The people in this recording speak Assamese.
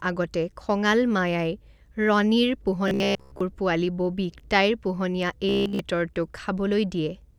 আগতে খঙাল মায়াই ৰণীৰ পোহনীয়া কুকুৰ পোৱালি ববীক তাইৰ পোহনীয়া এলিগেটৰটোক খাবলৈ দিয়ে।